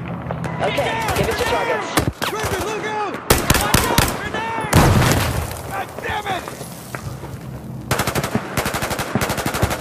Okay, give us your targets. Trigger, look out! Watch out, grenade! God damn it!